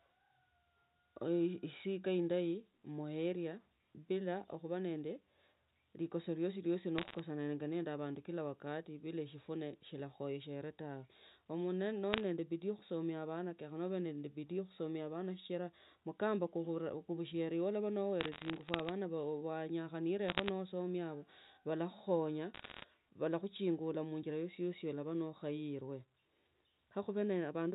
esika indayi muarea bila khabaa nende likiso liasi hosi lea khukosana nende abandi kila wakati bila shifuna shilakhuosere tawe. Omundu nali nende bidii ya khusoma sana kenya ube nende bidii ya khusomua bana sichila mkamba kubushiere nowore chingofu abana babo banyakhaniekho nosomia balakhukhonya bala khuchingula muinjira yosi yosi ya olaba nokhailwe khokhube abandu